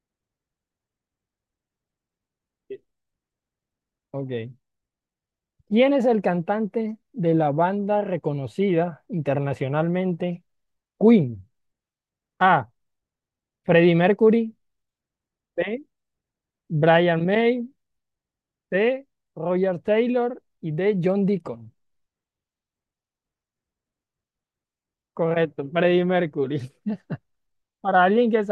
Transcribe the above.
Sí. Ok. ¿Quién es el cantante de la banda reconocida internacionalmente Queen? A. Freddie Mercury. B. Brian May. C. Roger Taylor. Y D. John Deacon. Correcto, Freddie Mercury. Para alguien que